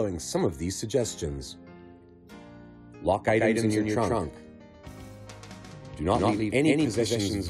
some of these suggestions. Lock items in your trunk. Do not leave any possessions